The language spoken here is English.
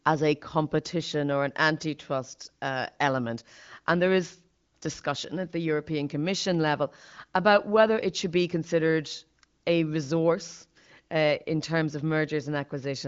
as a competition or an antitrust uh, element, and there is discussion at the European Commission level about whether it should be considered a resource uh, in terms of mergers and acquisitions.